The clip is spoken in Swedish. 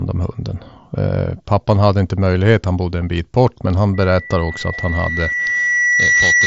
om hunden. Eh, pappan hade inte möjlighet, han bodde en bit bort, men han berättar också att han hade eh, fått